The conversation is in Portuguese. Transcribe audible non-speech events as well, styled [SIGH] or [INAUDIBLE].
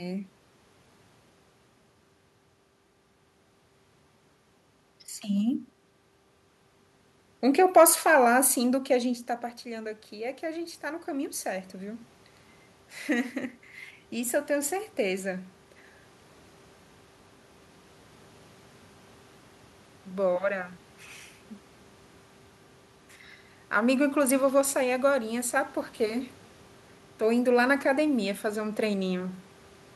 é, sim. Um que eu posso falar, assim, do que a gente está partilhando aqui é que a gente está no caminho certo, viu? [LAUGHS] Isso eu tenho certeza. Bora. Amigo, inclusive, eu vou sair agorinha, sabe por quê? Tô indo lá na academia fazer um treininho.